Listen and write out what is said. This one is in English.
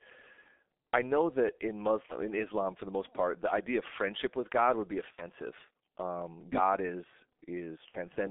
I know that in Muslim in Islam, for the most part, the idea of friendship with God would be offensive. Um, God is is transcendent.